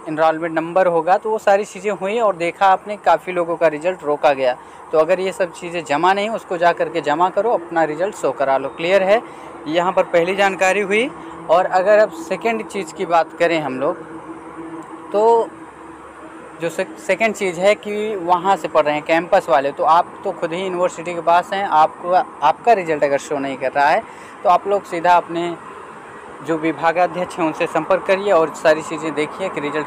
इनमेंट number होगा तो वो सारी चीज़ें हुई और देखा आपने काफ़ी लोगों का रिज़ल्ट रोका गया तो अगर ये सब चीज़ें जमा नहीं उसको जा करके जमा करो अपना रिज़ल्ट शो करा लो क्लियर है यहाँ पर पहली जानकारी हुई और अगर अब सेकेंड चीज़ की बात करें हम लोग तो जो सेकेंड चीज़ है कि वहाँ से पढ़ रहे हैं कैंपस वाले तो आप तो खुद ही यूनिवर्सिटी के पास हैं आपको आपका रिज़ल्ट अगर शो नहीं कर रहा है तो आप लोग सीधा अपने जो विभागाध्यक्ष हैं उनसे संपर्क करिए और सारी चीज़ें देखिए कि रिज़ल्ट